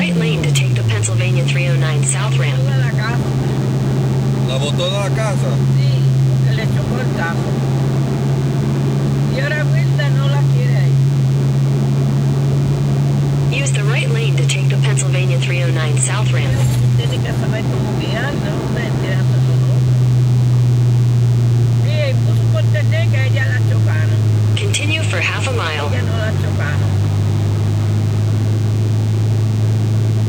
right lane to take the Pennsylvania 309 South Ramp. La botó de la casa. Sí, porque le chocó el carro. Y ahora Wilda no la quiere ahí. Use the right lane to take the Pennsylvania 309 South ramp. Tiene que saber cómo guiar, ¿no? puso por tener que ella la chocaron. Continue for half a mile.